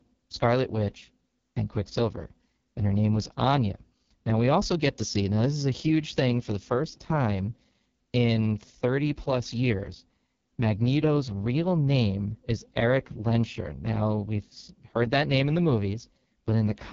Scarlet Witch and Quicksilver, and her name was Anya. Now, we also get to see, now, this is a huge thing for the first time in 30 plus years. Magneto's real name is Erik Lehnsherr. Now, we've heard that name in the movies, but in the